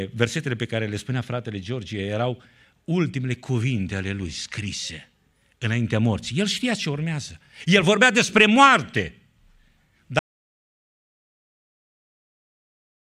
versetele pe care le spunea fratele George erau ultimele cuvinte ale lui scrise înaintea morții. El știa ce urmează. El vorbea despre moarte, dar isprăvit